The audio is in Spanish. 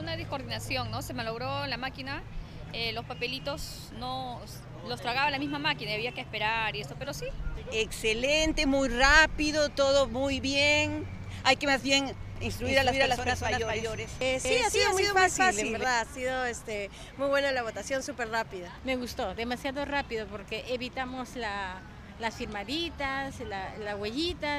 una discoordinación, ¿no? Se me logró la máquina, eh, los papelitos no los tragaba la misma máquina, había que esperar y eso, pero sí. Excelente, muy rápido, todo muy bien. Hay que más bien instruir a las personas mayores. Eh, sí, ha sido muy fácil, en verdad, ha sido este, muy buena la votación, súper rápida. Me gustó, demasiado rápido porque evitamos las firmaditas, la, las huellitas,